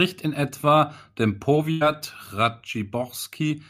in etwa dem Powiat Raciborski